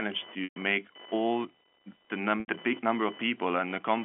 manage to make all the, num- the big number of people and the companies